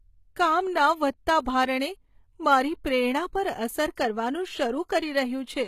કામના વધતાં ભારણે મારી પ્રેરણા પર અસર કરવાનું શરૂ કરી રહ્યું છે.